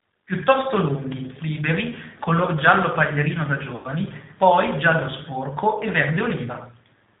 Piuttosto lunghi, liberi, color giallo paglierino da giovani, poi giallo-sporco e verde oliva.